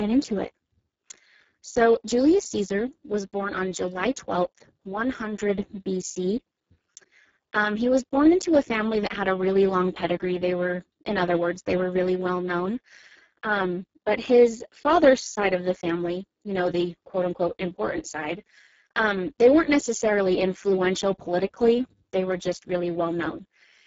into it. So, Julius Caesar was born on July 12th, 100 BC, um, he was born into a family that had a really long pedigree. They were, in other words, they were really well known. Um, but his father's side of the family, you know, the quote unquote important side, um, they weren't necessarily influential politically, they were just really well known.